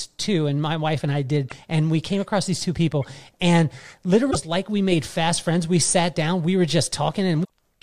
two, and my wife and I did, and we came across these two people, and literally was like we made fast friends. We sat down, we were just talking, and